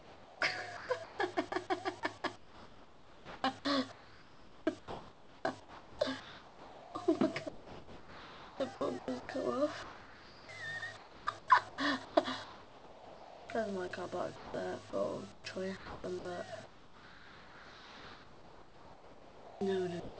oh my god, the bumper's come off. There's my car parked up there for trying to help them but no, I don't think